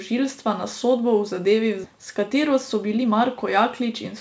tožilstva na sodbo v zadevi s katero so bili Marko Jaklič in